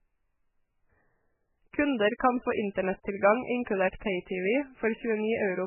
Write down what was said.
Kunder kan få internett-tilgang inkludert pay-tv for 29 euro